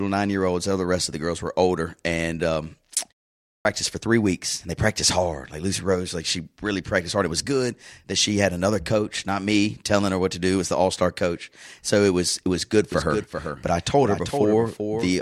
nine year olds. The rest of the girls were older, and um, practiced for three weeks. And they practiced hard. Like Lucy Rose, like she really practiced hard. It was good that she had another coach, not me, telling her what to do. It was the All Star coach, so it was it was good for her. But I told her before the